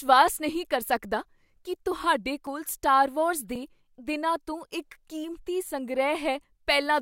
ਵਿਸ਼ਵਾਸ ਨਹੀਂ ਕਰ ਸਕਦਾ ਕੀ ਤੁਹਾਡੇ ਕੋਲ ਸਟਾਰ ਵਾਰਜ਼ ਦੇ ਦਿਨਾਂ ਤੋਂ ਇੱਕ ਕੀਮਤੀ ਸੰਗ੍ਰਹਿ ਹੈ ਪਹਿਲਾ